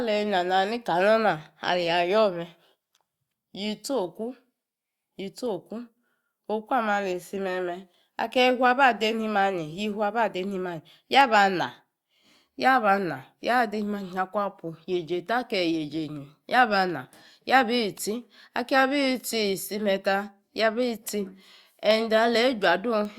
aleyi nanang ni ka nor na aleyi a'yoor ma yi tsi oku oku ame alisi meme akiyi fuaba dei ni manyi ya ba naa yaa dei ni manyi akung appu yeifi eita ke yeji einyi ya ba na yabi itchi akiyi abi tsi isime ta ende aleyi jua dung